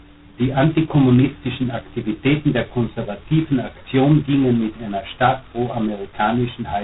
Die antikommunistischen Aktivitäten der Konservativen Aktion gingen mit einer stark pro-amerikanischen